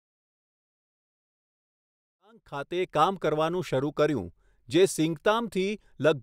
યુનિવર્સિટીએ બે હજાર આઠમાં યાંગાંગ ખાતે કામ કરવાનું શરૂ કર્યું, જે સિંગતામથી